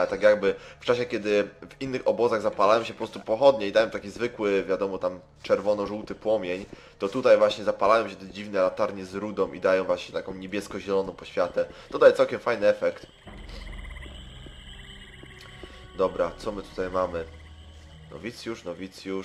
ale tak jakby w czasie, kiedy w innych obozach zapalałem się po prostu pochodnie i dałem taki zwykły, wiadomo, tam czerwono-żółty płomień, to tutaj właśnie zapalałem się te dziwne latarnie z rudą i dają właśnie taką niebiesko-zieloną poświatę. To daje całkiem fajny efekt. Dobra, co my tutaj mamy? Nowicjusz, nowicjusz,